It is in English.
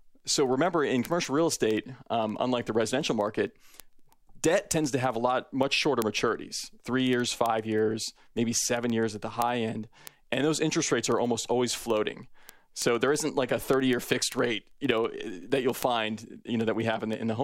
so remember, in commercial real estate, um, unlike the residential market, debt tends to have a lot much shorter maturities three years, five years, maybe seven years at the high end. And those interest rates are almost always floating. So there isn't like a 30 year fixed rate, you know, that you'll find, you know, that we have in the, in the